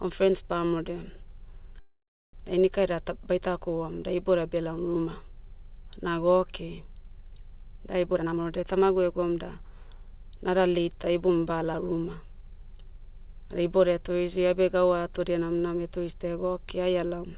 oem frens baha maorodia, da inikai da ta- baita kouam, da ibodia belaom ruma. Nago okay. Da ibodai namaorodia tamagu egwaum da, nada late da ibomi bala ruma. Ada ibodia etoreisi iabe gau atodia namonam etoreis dego okay ai alaom.